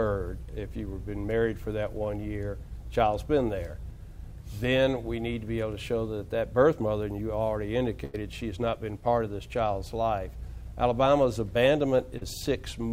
occurred, if you've been married for that one year, child's been there, then we need to be able to show that that birth mother, and you already indicated she has not been part of this child's life. Alabama's abandonment is six